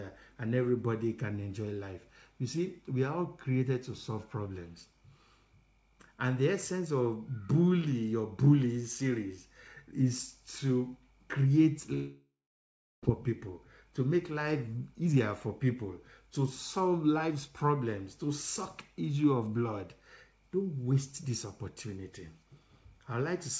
and everybody can enjoy life you see we are all created to solve problems and the essence of bully or bully series is to create for people, to make life easier for people, to solve life's problems, to suck issue of blood. Don't waste this opportunity. I'd like to